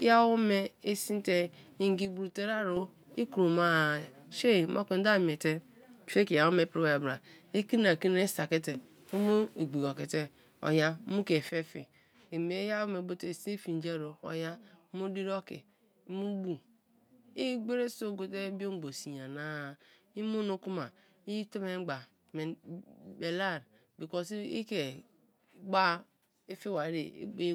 kroma-a shei moku i da miete, fie ke i awome pri bai bra, i kri na kri na i sakite i mu igbiki oki te oya mu ke fe fie, i awome bote isii fenji-o, oya mu diri oki mu bu, i gberi so gote biogbon si nyana-a, i mono kuma i teme memgba beleai because i ke ba i fie bariye